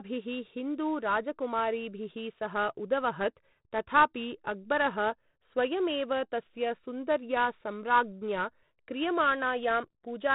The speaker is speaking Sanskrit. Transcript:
हिन्दू राजकुमारीभिः सह उदवहत्, तथापि अक्बरः स्वयमेव तस्य सुन्दर्या सम्राज्ञ्या क्रियमाणायां पूजायां